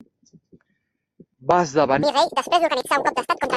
Va esdevenir rei després d'organitzar un cop d'estat contra